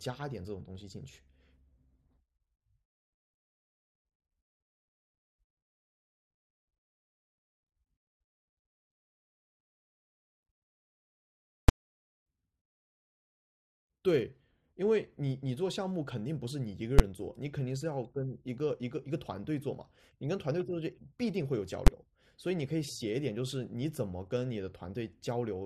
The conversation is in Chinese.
加一点这种东西进去。对，因为你你做项目肯定不是你一个人做，你肯定是要跟一个一个一个团队做嘛。你跟团队做就必定会有交流，所以你可以写一点，就是你怎么跟你的团队交流